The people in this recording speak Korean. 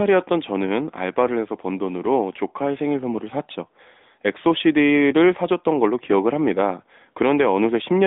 살이었던 저는 알바를 해서 번 돈으로 조카의 생일 선물을 샀죠. 엑소 CD를 사줬던 걸로 기억을 합니다. 그런데 어느새 10년이